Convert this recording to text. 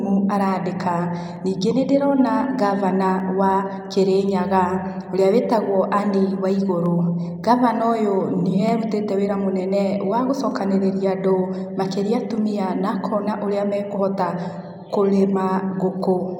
arandĩka ningĩ nĩ ndĩrona ngabana wa Kĩrĩnyaga ũrĩa wĩtagwo Ann Waigũrũ. Ngabana ũyũ nĩarutĩte wĩra mũnene wa gũcokanĩrĩa andũ makĩria atumia na akona ũrĩa mekũhota kũrĩma ngũkũ.